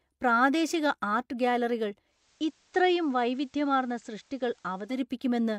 പ്രാദേശിക ആർട്ട് ഗാലറികൾ ഇത്രയും വൈവിധ്യമാർന്ന സൃഷ്ടികൾ അവതരിപ്പിക്കുമെന്ന്